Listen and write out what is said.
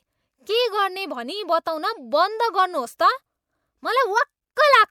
के गर्ने भनी बताउन बन्द गर्नुहोस् त। मलाई वाक्क लाग्छ।